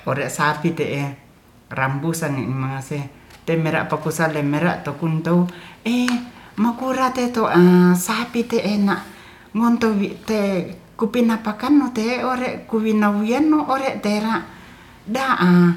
te'e rambusan ne' mangase te'mera pakusalemera'tukuntou e makurate to'a sapi te'ena montowi te kupinapakanote'e ore kuwinawiyan'no ore tera' da'a